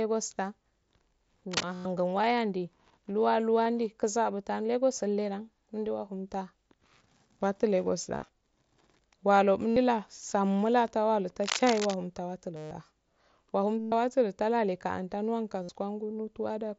lagos ah uha wayadun luwa yawa ndu kasubutan lagos ille da mundu hutta wattu lagos ah walo umdula samulata walu tachaye wamttawadalu gaa wahum ttawatalu tael kaundahun kasuwengu nutuwa eh